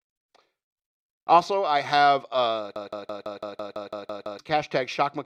Also, I have a the hashtag